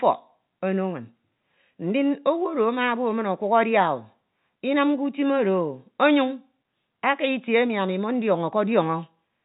ufọk ono inñ. ndin owu oro ama obo okuk adia o. inamke utim oro. ọnyuñ aka itie emi ami me nke diọñọke dioño.